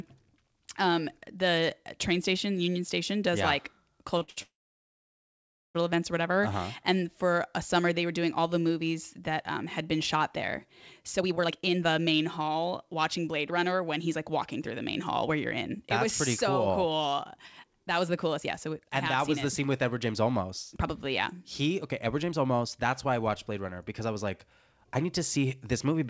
um, the train station, Union Station, does yeah. like cultural events or whatever. Uh-huh. And for a summer, they were doing all the movies that um, had been shot there. So we were like in the main hall watching Blade Runner when he's like walking through the main hall where you're in. That's it was pretty so cool. cool. That was the coolest. Yeah. So and that was the scene with Edward James Olmos. Probably yeah. He okay Edward James Olmos. That's why I watched Blade Runner because I was like. I need to see this movie